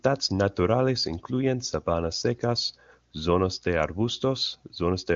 hábitats naturales incluyen sabanas secas, zonas de arbustos, zonas de